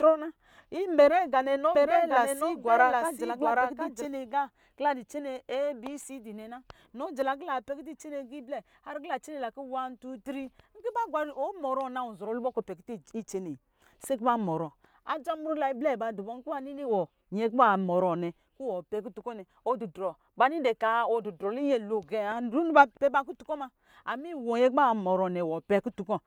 la jɛ itrɔ na nganɛ jɛla kɔ la pɛ kutun ijɛ itrɔ na inɔ bɛ itsene nga kɔ la tsene a, b, c, d, nɛ na nɔjɛ la pɛ kutu itsene aga iblɛ kɔ la tsene nkɔ ɔmɔrɔ na ɔnzɔrɔ lubɔ kɔ ɔpɛ kutun itsene kɔ se kɔ ba mɔrɔ adza mru le iblɛ dubɔ nkɔ ba nini wɔ nyɛkɔ ba mɔrɔ nɛ kɔ wɔ pɛ kutunɛ ba nini dɛkaa wɔdu drɔ linyɛ lo gɛɛ wa domi bapɛ ba kutu kɔ ma ama iwɔ nyɛ kɔ ba mɔrɔ na wɔpɛ kutu kɔ